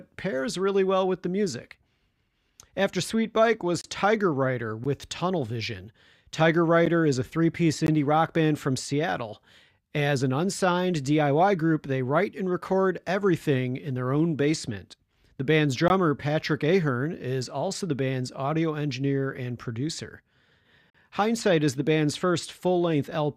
pairs really well with the music. After Sweet Bike was Tiger Rider with Tunnel Vision. Tiger Rider is a three piece indie rock band from Seattle. As an unsigned DIY group, they write and record everything in their own basement. The band's drummer, Patrick Ahern, is also the band's audio engineer and producer. Hindsight is the band's first full length